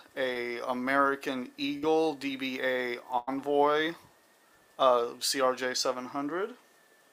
a American Eagle DBA Envoy of CRJ 700